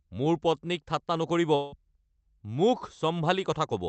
মোৰ পত্নীক ঠাট্টা নকৰিব! মুখ চম্ভালি কথা ক'ব!